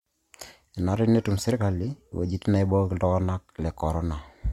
Bulabul le Brachycephalofrontonasia dysplasia.